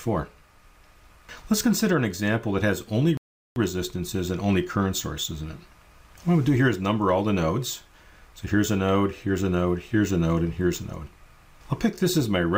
4. Let's consider an example that has only resistances and only current sources in it. What I'm going to do here is number all the nodes. So here's a node, here's a node, here's a node, and here's a node. I'll pick this as my